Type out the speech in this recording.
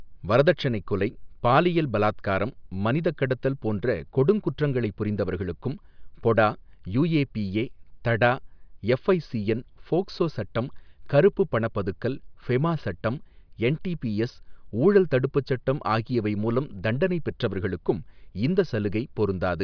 வரதட்சணைக் கொலை, பாலியல் பலாத்காரம், மனிதக் கடத்தல் போன்ற கொடுங்குற்றங்களை புரிந்தவர்களுக்கும், POTA, UAPA, TADA, FICN, POCSO சட்டம், கருப்பு பண பதுக்கல், பெஃமா சட்டம், என்டிபிஎஸ், ஊழல் தடுப்புச் சட்டம் ஆகியவை மூலம் தண்டனைப் பெற்றவர்களுக்கும் இந்த சலுகை பொருந்தாது.